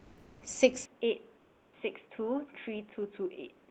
six eight six two three two two eight